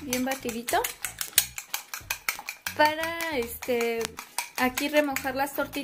Bien batidito. Para este, aquí remojar las tortitas